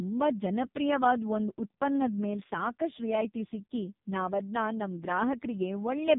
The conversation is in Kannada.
ತುಂಬಾ ಜನಪ್ರಿಯ್ವಾದ್ ಒಂದ್ ಉತ್ಪನ್ನದ್ ಮೇಲೆ ಸಾಕಷ್ಟ್ ರಿಯಾಯ್ತಿ ಸಿಕ್ಕಿ ನಾವದ್ನ ನಮ್ ಗ್ರಾಹಕ್ರಿಗೆ ಒಳ್ಳೆ